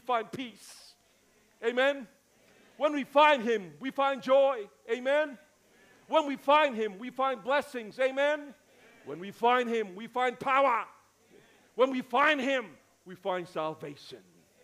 find peace. Amen? Amen? When we find him, we find joy. Amen? Amen. When we find him, we find blessings. Amen? Amen. When we find him, we find power. When we find him, we find salvation.